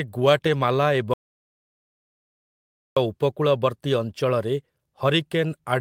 Guatemala ଏବଂ ଉପକୂଳବର୍ତ୍ତୀ ଅଞ୍ଚଳରେ ହରିକେନ୍